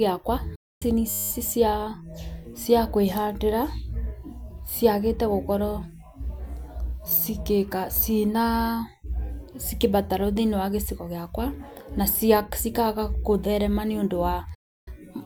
gĩakwa macini ici cia kwĩhandĩra ciagĩte gukorwo cigĩbatarwo thĩinĩ wa gĩco gĩakwa na cikaga gũthrrema nĩ ũndũ wa